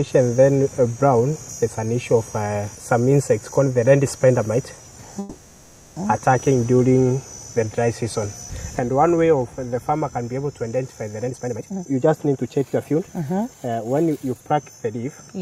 and then uh, brown, it's an issue of uh, some insects called the red spider mite mm -hmm. attacking during the dry season. And one way of the farmer can be able to identify the lentis behind mite, mm -hmm. you just need to check your field. Mm -hmm. uh, when you, you pluck the leaf,